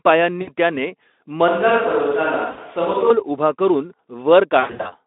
पायांनी त्याने मंदारपर्वताला समतोल उभा करून वर काढला.